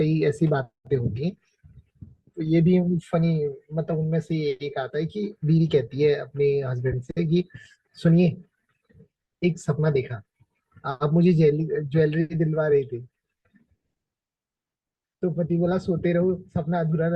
कई ऐसी बातें होती हैं तो ये भी फनी मतलब उनमें से एक आता है कि बीवी कहती है अपने हस्बैंड से कि सुनिए एक सपना देखा आप मुझे ज्वेलरी ज्वेलरी दिलवा रहे थे तो पति बोला सोते रहो सपना अधूरा